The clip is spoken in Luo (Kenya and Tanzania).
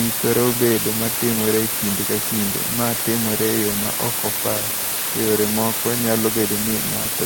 thoro bedo ma timore e kinde ka kinde (ma timore e yo ma ok opar) to yore moko nyalo bedo ni ng’ato